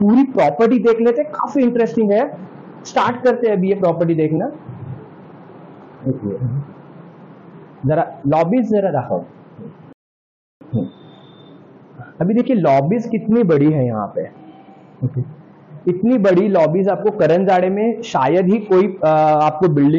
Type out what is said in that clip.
पूरी प्रॉपर्टी देख लेते काफी इंटरेस्टिंग है स्टार्ट करते हैं अभी ये प्रॉपर्टी देखना जरा लॉबीज जरा दाखव अभी देखिए लॉबीज कितनी बड़ी है यहाँ पे ओके इतनी बड़ी लॉबीज आपको करण जाड़े में शायद ही कोई आ, आपको बिल्डिंग